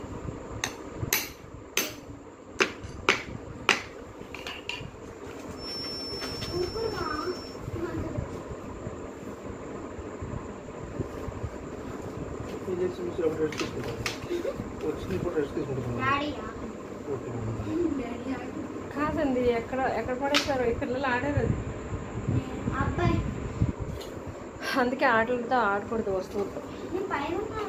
కాదండి ఎక్కడ ఎక్కడ పడేస్తారు ఈ పిల్లలు ఆడారు అందుకే ఆటలతో ఆడకూడదు వస్తువులతో చూపించు